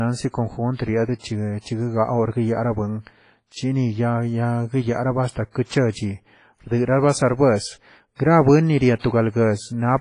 nansi conjunt triadguechech guiaor niarabuen chini yaa yaa basteros chochi leragba serbues kriabuen niagato guelbues